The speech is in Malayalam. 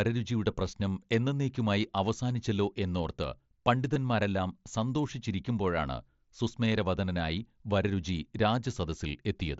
വരരുചിയൂടെ പ്രശ്നം എന്നന്നേക്കുമായി അവസാനിച്ചല്ലോ എന്നോർത്ത് പണ്ഡിതന്മാരെല്ലാം സന്തോഷിച്ചിരിക്കുമ്പോഴാണ് സുസ്മേരവദനനായി വരരുചി രാജസദസ്സിൽ എത്തിയത്